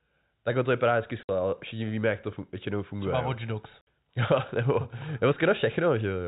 Takhle to je právě hezky skvělé, ale všichni víme, jak to většinou funguje. Třeba Watch Dogs. Jo, nebo, nebo skoro všechno, že jo,